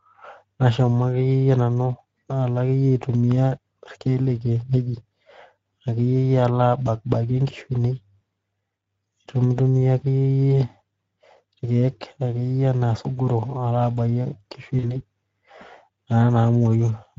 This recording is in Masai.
nashomo akeyie nanu irkiek lekienyeji akeyie alo abakie inkishu ainei peemeitumiya irkiek irkiek enaa isugurok alo abakie inkushu aainei naamoyu